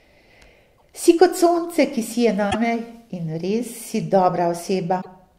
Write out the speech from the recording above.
Si kot sonce, ki sije name, in res si dobra oseba.